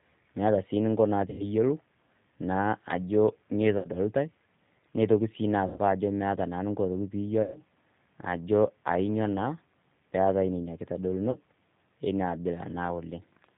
meata sii eneiko pee iyiolou, naa ajo nyoo eitodolitai, neitoki sii aitodolu ajo meata eninko pee iyiolou, ajo ainyo naa peatai nena kitadolunot naa ena aabila na oleng'.